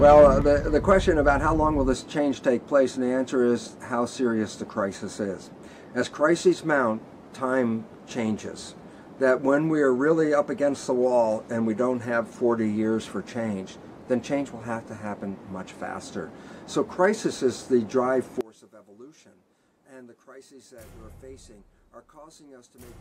Well, uh, the the question about how long will this change take place and the answer is how serious the crisis is. As crises mount, time changes. That when we are really up against the wall and we don't have 40 years for change, then change will have to happen much faster. So crisis is the drive force of evolution and the crises that we're facing are causing us to make